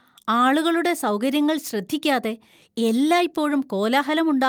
ആളുകളുടെ സൗകര്യങ്ങൾ ശ്രദ്ധിക്കാതെ എല്ലായ്‌പ്പോഴും കോലാഹലം